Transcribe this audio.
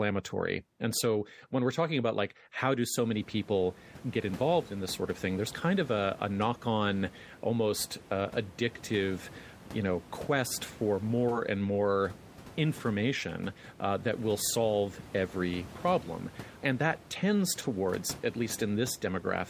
inflammatory. And so when we're talking about like how do so many people get involved in this sort of thing, there's kind of a, a knock on, almost uh, addictive, you know, quest for more and more information uh, that will solve every problem. And that tends towards, at least in this demographic,